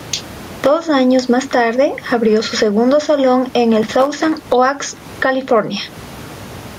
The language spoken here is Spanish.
Dos años más tarde abrió su segundo salón en el Thousand Oaks, California.